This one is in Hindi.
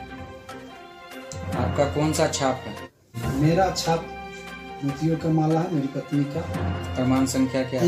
आपका कौन सा छाप है मेरा छाप मोतियों का माला है मेरी पत्नी का प्रमाण संख्या क्या